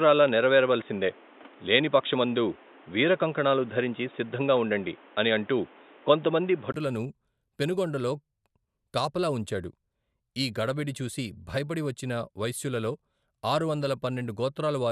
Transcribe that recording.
అక్షరాలా నెరవేరవలసిందే లేనిపక్ష మందు వీరకంకణాలు ధరించి సిద్దంగా వుండండి అని అంటు కొంత మంది భటులను పెనుగొండలో కాపలా వుంచాడు ఈ గడబడి చూసి, భయపడి వచ్చిన వైశ్యులలో ఆరువందల పన్నెండు గోత్రాలవారు